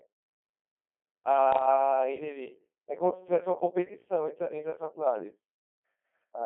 ah, entendi. É como se tivesse uma competição entre, entre as faculdades.